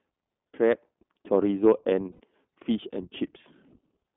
Crepe Chorizo and Fish and Chips